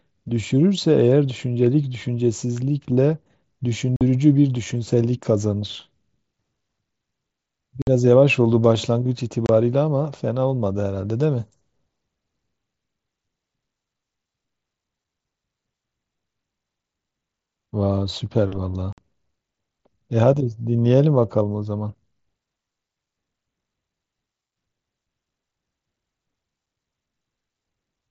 Düşürürse eğer düşüncelik düşüncesizlikle düşündürücü bir düşünsellik kazanır. Biraz yavaş oldu başlangıç itibariyle ama fena olmadı herhalde değil mi? Vay süper valla. E hadi dinleyelim bakalım o zaman.